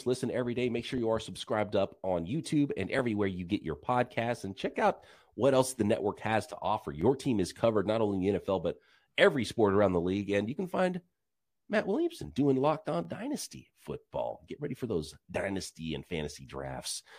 listen every day. Make sure you are subscribed up on YouTube and everywhere you get your podcasts, and check out what else the network has to offer. Your team is covered not only in the NFL but every sport around the league, and you can find Matt Williamson doing Locked On Dynasty Football. Get ready for those dynasty and fantasy drafts.